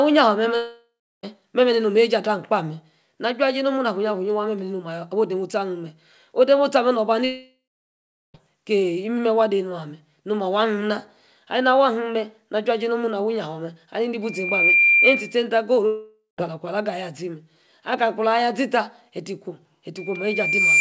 awi-iyanfe memeh mem, memeh neni, oh me-ejie adam kpa mem, aju-ejie nomu- mu afunyi afunyi waa, meme neni awa, odomosti ahem meh odomost ameh, kie imimem waa de-enua, mem no ma wan aheen na, alena awa-aheem mem ajua-jie nomu na, awi-iyanfe, alena, bu zen-ba mem. ene-tie-tie, eta agoro-zi, mkalor, ikwo alah gah ayor, asi mem, akam lor, ayor-azi-ta efa kwom, Awey- ejie adi-maru,